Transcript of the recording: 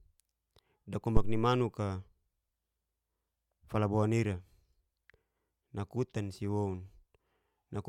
dakomak ni manuka falabon ira, nakutan si woun, nakuk